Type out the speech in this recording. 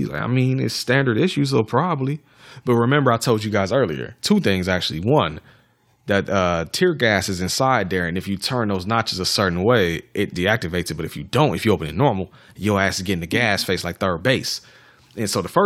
He's like, I mean, it's standard issue, so probably. But remember, I told you guys earlier, two things actually. One, that uh, tear gas is inside there, and if you turn those notches a certain way, it deactivates it. But if you don't, if you open it normal, your ass is getting the gas face like third base. And so the first